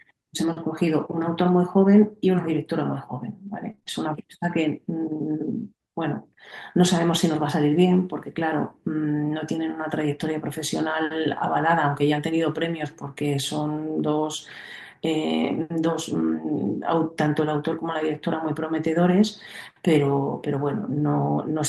Nos hemos cogido un autor muy joven y una directora muy joven, ¿vale? Es una apuesta que, mm, bueno, no sabemos si nos va a salir bien, porque claro, mm, no tienen una trayectoria profesional avalada, aunque ya han tenido premios porque son dos, eh, dos, mm, au- tanto el autor como la directora muy prometedores pero, pero bueno, no, no